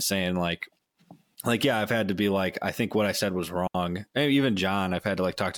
saying like like yeah i've had to be like i think what i said was wrong and even john i've had to like talk to